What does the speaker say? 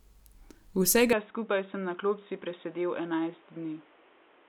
Vsega skupaj sem na klopci presedel enajst dni.